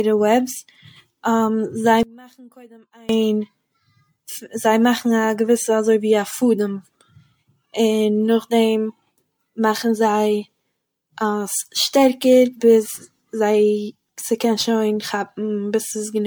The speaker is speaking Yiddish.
וועב'ס זיי מאכן קודם איין... זיי מאכן א געוויסע, אזוי ווי א פאדעם, און נאכדעם מאכן זיי אלעס שטערקער ביז זיי ס'קען שוין כאפן ביז ס'איז גענוג